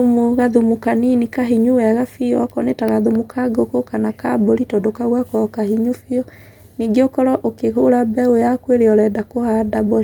thumu gathumu kanini kahinyu wega biũ. Okorwo nĩ ta gathumu ka ngũkũ, kana ka mbũri, tondũ kau gakorawo kahinyu biũ. Ningĩ ũkorwo ũkĩgũra mbeũ yaku ĩrĩa ũrenda kũhanda mboco